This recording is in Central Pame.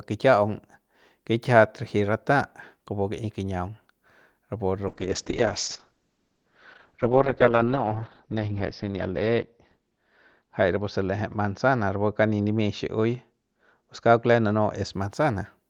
kikia'aung kiki'jiat riji rataa kupu ki'i kiñiaung rapu lo ke es ti'ias rapu re kauk lanu'u nejeiñ ngjai se n'iat l'ey jai rapu se l'ejei manzana rapu kaung nip limy xi'iui pus kauk lem nunu es manzana